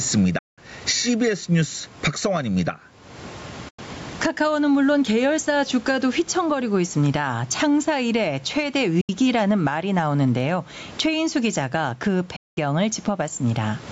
급락했습니다. CBS 뉴스 박성환입니다. 카카오는 물론 계열사 주가도 휘청거리고 있습니다. 창사 이래 최대 위기라는 말이 나오는데요. 최인수 기자가 그 배경을 짚어봤습니다.